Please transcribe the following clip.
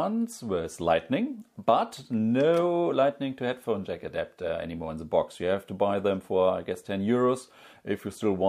ones with Lightning, but no Lightning to headphone jack adapter anymore in the box. You have to buy them for, I guess, 10 euros if you still want